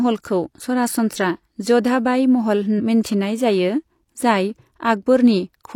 राजमहलखौ सरासनस्रा ज'धा बाई महल होन्ना मिन्थिनाय जायो, जाय आकबरनि